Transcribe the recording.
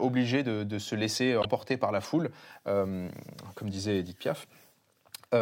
obligé de, se laisser emporter par la foule, comme disait Edith Piaf.